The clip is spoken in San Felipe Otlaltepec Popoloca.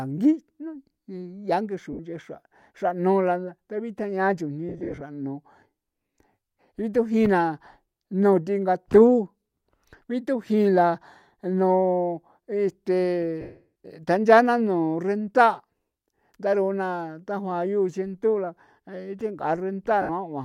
tangi jna yaa ngi xrui nche'e xra xra nu la la tabitjañe'a chujni nche'e xra nu itujina nu thi ngato bithujila nu iste danchana nu renta' ndaruna na di daju'an yoo xin thula thi ngaa renta' nua'a